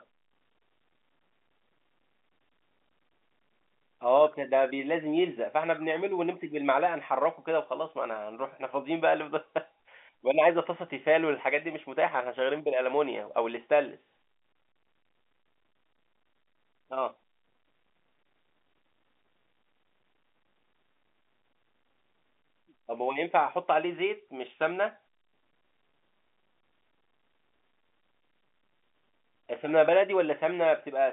اه بت- ده بي- لازم يلزق فاحنا بنعمله ونمسك بالمعلقه نحركه كده وخلاص ما انا هنروح احنا فاضيين بقى اللي فضل. وانا عايزه طاسه تيفال والحاجات دي مش متاحه احنا شغالين بالالمونيا او الاستانلس اه طب هو ينفع احط عليه زيت مش سمنه سمنه بلدي ولا سمنه بتبقى